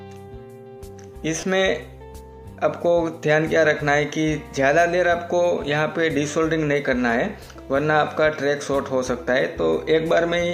इसमें आपको ध्यान क्या रखना है कि ज़्यादा देर आपको यहाँ पे डिसोल्डिंग नहीं करना है वरना आपका ट्रैक शॉर्ट हो सकता है तो एक बार में ही